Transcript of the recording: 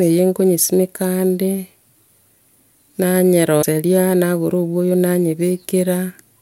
eye ngonyesimekande, nanyeroseria, nagora obuoyo, nanyebekera,